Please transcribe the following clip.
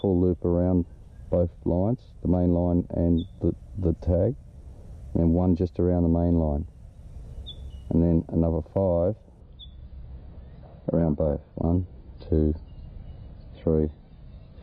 full loop around both lines, the main line and the, the tag, and one just around the main line. And then another five around both. One, two, three,